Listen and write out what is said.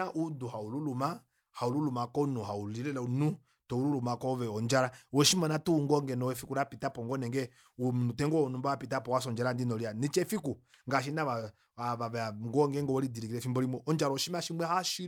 oudu haululuma haululuma komunhu hauli lela omunhu taululuma kwoove ondjala oweshimona tuu ngeno efiku lapitapo nenge ouminute ngoo vonhumba vapitapo wafya ondjala ndee inolya nditye efiku ngaashi naava avangoo ngeenge oholidilike efimbo limwe ondjala oshiima shimwe hashi